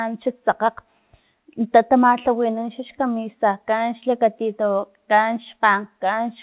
an xa skgakg tatamalhawinan uxax kamisakan, xlakatitawatkan xkgankan